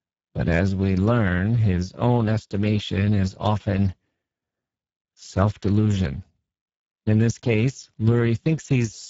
But as we learn, his own estimation is often self delusion. In this case, Lurie thinks he's